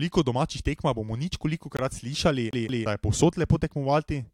toliko domačih tekmah bomo ničkolikokrat slišali, da je povsod lepo tekmovati,